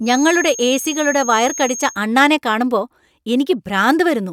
ഞങ്ങളുടെ എ.സി.യുടെ വയർ കടിച്ച അണ്ണാനെ കാണുമ്പോ എനിക്ക് ഭ്രാന്ത് വരുന്നു.